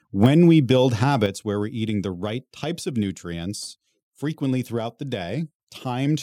when we build habits where we're eating the right types of nutrients frequently throughout the day, timed